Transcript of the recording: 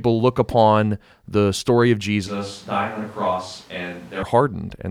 people look upon the story of Jesus dying on a cross and they're hardened and